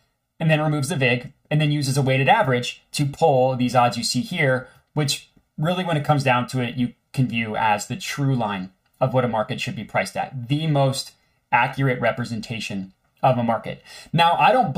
and then removes the VIG, and then uses a weighted average to pull these odds you see here, which really, when it comes down to it, you can view as the true line of what a market should be priced at, the most accurate representation of a market. Now, I don't